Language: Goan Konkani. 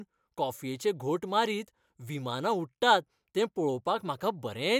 कॉफयेचे घोंट मारीत विमानां उडटात तें पळोवपाक म्हाका बरें